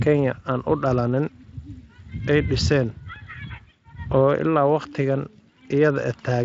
kenya an udalanin, ay disan oo ila waqatika badan ayada tagan,